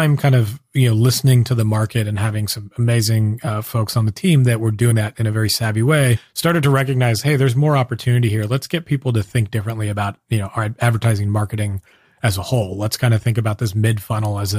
kind of you know listening to the market and having some amazing uh, folks on the team that were doing that in a very savvy way, started to recognize, hey, there's more opportunity here. Let's get people to think differently about you know our advertising marketing as a whole. Let's kind of think about this mid funnel as